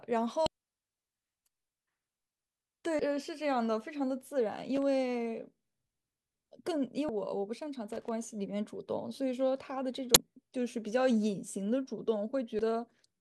然后对，呃是这样的，非常的自然，因为更因我我不擅长在关系里面主动，所以说他的这种就是比较隐形的主动，会觉得